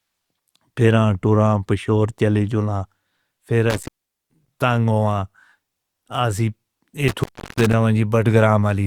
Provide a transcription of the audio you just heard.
پھر تورام پیشور چلے جُونا پھر تنگوا۔ آجی اے دینا مجی بٹ گرام علی